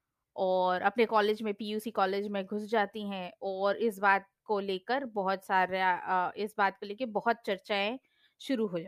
और अपने कॉलेज में पीयूसी कॉलेज में घुस जाती हैं और इस बात को लेकर बहुत सारा इस बात को लेकर बहुत चर्चाएं शुरू हो